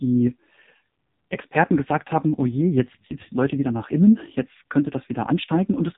die Experten gesagt haben, oh je, jetzt zieht es Leute wieder nach innen, jetzt könnte das wieder ansteigen und es